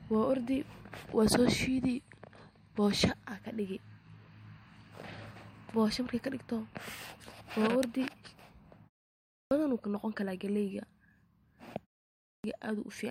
digaa, waa laso shiida boosha ayaa laga digaa ayuu ufican